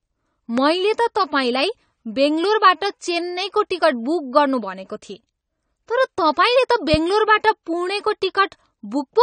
मैले त तपाईँलाई बङ्गलोरबाट चेन्नईको टिकट बुक गर्नु भनेको थिएँ तर तपाईँले त बङ्गलोरबाट पुणेको टिकट बुक पो